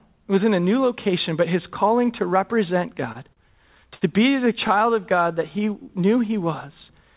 was in a new location, but his calling to represent God, to be the child of God that he knew he was,